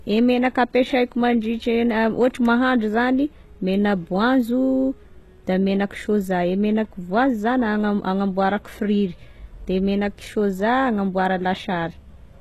E menaka apesaiko mandritry na ohatry mahandro zany: mena-boanzo da menaky sôza e, e menaky voanzo zany agna- agnamboarako friry, de menaky sôza agnamboara lasary